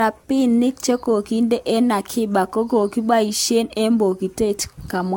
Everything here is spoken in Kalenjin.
Rapinik chekokinde en akiba ko kakipaishen en pokitet. kamwa.